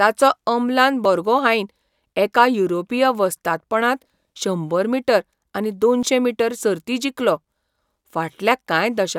अमलान बोर्गोहाइन एका युरोपीय वस्तादपणांत शंबर मीटर आनी दोनशे मीटर सर्ती जिखलो. फाटल्या कांय